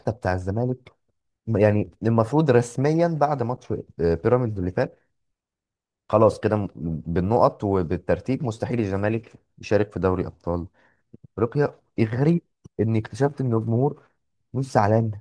بتاع الزمالك يعني المفروض رسميا بعد ماتش آه، بيراميدز اللي فات خلاص كده م- بالنقط وبالترتيب مستحيل الزمالك يشارك في دوري أبطال أفريقيا الغريب إني اكتشفت إن الجمهور مش زعلان